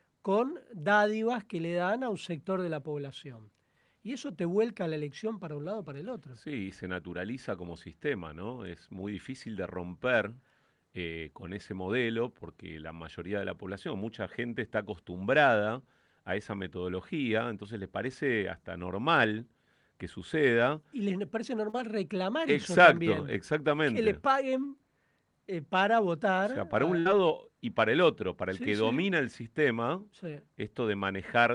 con dádivas que le dan a un sector de la población. Y eso te vuelca la elección para un lado o para el otro. Sí, y se naturaliza como sistema, ¿no? Es muy difícil de romper eh, con ese modelo porque la mayoría de la población, mucha gente está acostumbrada a esa metodología, entonces les parece hasta normal que suceda. Y les parece normal reclamar eso también. Exactamente. Que les paguen eh, para votar. O sea, para un lado y para el otro, para el que domina el sistema, esto de manejar